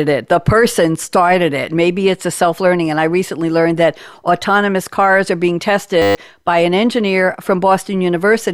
it. The person started it. Maybe it's a self learning. And I recently learned that autonomous cars are being tested by an engineer from Boston University